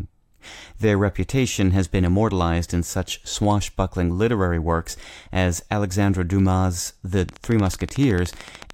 Their reputation has been immortalized in such swashbuckling literary works as Alexandre Dumas' The Three Musketeers